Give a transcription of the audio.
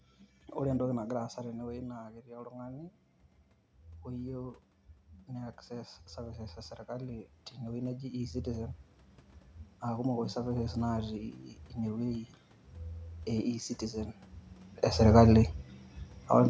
Ore entoki nagira aasa tenewei naa ketii oltung'ani, oyieu ne access services esirkali tenewei neji e-citizen, akumok isavises natii inewei e e-citizen esirkali. Ore